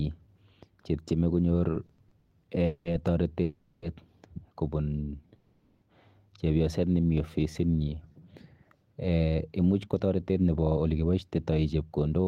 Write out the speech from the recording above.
chetieme konyor toretet kobun chepyoset nemi ofisinyi. Eh imuch ko toretet nepo olekiboishetoi chepkondok